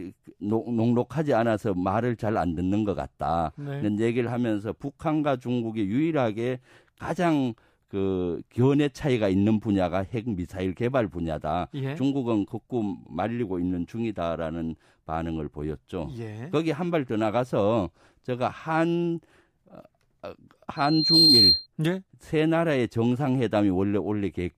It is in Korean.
녹록하지 않아서 말을 잘 안 듣는 것 같다. 네. 얘기를 하면서 북한과 중국이 유일하게 가장 그 견해 차이가 있는 분야가 핵 미사일 개발 분야다. 예. 중국은 극꾸 말리고 있는 중이다라는 반응을 보였죠. 예. 거기 한 발 더 나가서 제가 한 어, 어, 한중일 네. 세 나라의 정상회담이 원래 원래 계획돼